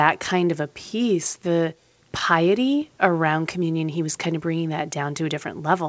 that kind of a piece, the piety around communion, he was kind of bringing that down to a different level